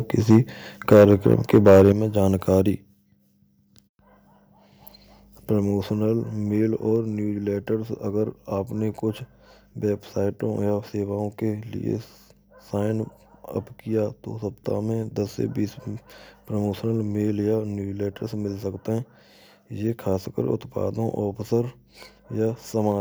kisi karyakram ke bare main jankari. Promotional mail aur leave letters apne kuch websito ya sewayo ke liye sign Kiya to saptah ma das se bees promotion mail ya leave letters mil skte h. Ye khaskar utpado upsar ya